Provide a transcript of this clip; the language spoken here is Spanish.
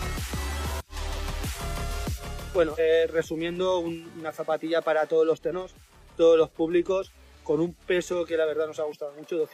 Bueno, eh, resumiendo, una zapatilla para todos los terrenos, todos los públicos, con un peso que la verdad nos ha gustado mucho,